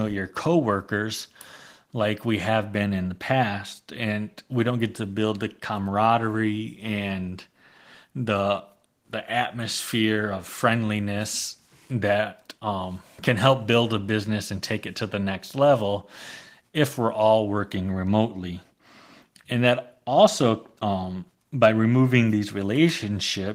your coworkers like we have been in the past, and we don't get to build the camaraderie and the the atmosphere of friendliness that um, can help build a business and take it to the next level if we're all working remotely. And that also, um, by removing these relationships,